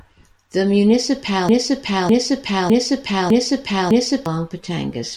The municipality along Batangas